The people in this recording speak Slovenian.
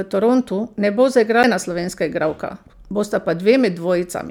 Torontu ne bo zaigrala nobena slovenska igralka, bosta pa dve med dvojicami.